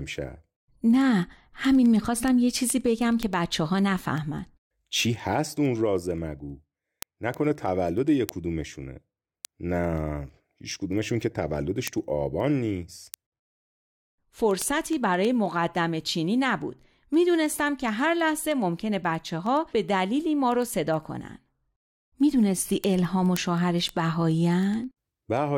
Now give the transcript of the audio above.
امشب؟ نه همین میخواستم یه چیزی بگم که بچه ها نفهمن. چی هست اون راز مگو؟ نکنه تولد یک کدومشونه نه هیچ کدومشون که تولدش تو آبان نیست فرصتی برای مقدم چینی نبود میدونستم که هر لحظه ممکنه بچه ها به دلیلی ما رو صدا کنن میدونستی الهام و شوهرش بهاییان؟